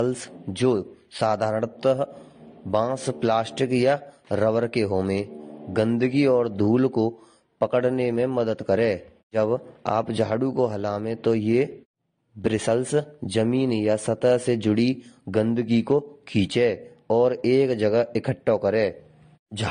जो साधारणत बांस, प्लास्टिक या रबर के होवे। और धूल को पकड़ने में मदद करें। जब आप झाड़ू को हालावे तो यह ब्रुसेल्स जमीन या सतह से जूड़ी गंदगी को खींचे। और एक जगह एकट्ठों करें।